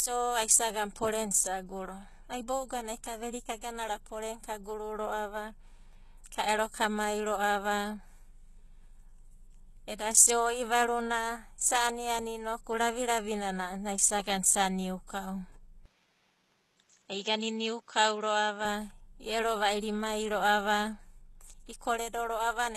edasia porenai isa guru, ai bouganai ka veri kagana ro'ava porenai ka guru ro'ava, ka ero kamai ro'ava. Eda sia o i'ivaruna isa aniani inoku raviravi nana a'ana ai isa gana isa niu kau. Igana i niu kau ro'ava, i ero va'iro imai ro'ava, ikoredo ro'ava